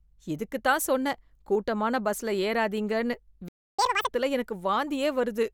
இதுக்குத்தான் சொன்னேன், கூட்டமான பஸ்ல ஏறாதீங்கன்னு, வேர்வ வாசத்துல எனக்கு வாந்தியே வருது.